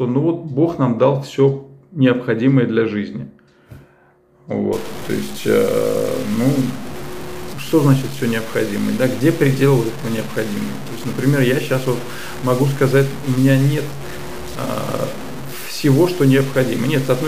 ну вот Бог нам дал все необходимое для жизни. Вот, то есть, э, ну, что значит все необходимое, да, где предел вот этого необходимого. То есть, например, я сейчас вот могу сказать, у меня нет а, всего, что необходимо. Нет, с одной